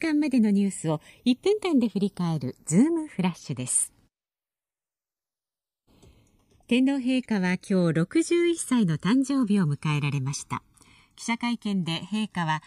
間までのニュースを1分間で振り返るズームフラッシュです天皇陛下は今日61歳の誕生日を迎えられました記者会見で陛下は